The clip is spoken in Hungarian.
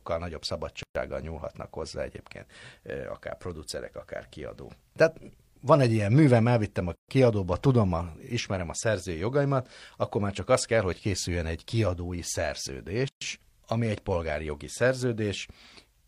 nagyobb szabadsággal nyúlhatnak hozzá egyébként, eh, akár producerek, akár kiadó. Tehát van egy ilyen művem, elvittem a kiadóba, tudom, a, ismerem a szerzői jogaimat, akkor már csak az kell, hogy készüljön egy kiadói szerződés, ami egy polgári jogi szerződés,